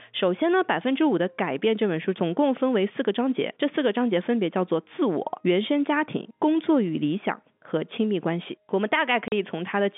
首先呢，百分之五的改变这本书总共分为四个章节，这四个章节分别叫做自我、原生家庭、工作与理想。和亲密关系，我们大概可以从它的几